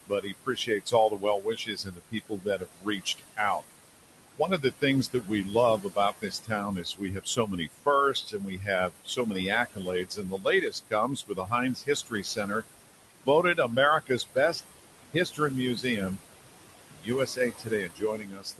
But he appreciates all the well wishes and the people that have reached out. One of the things that we love about this town is we have so many firsts and we have so many accolades. And the latest comes with the Heinz History Center, voted America's best history museum in USA Today. And joining us, the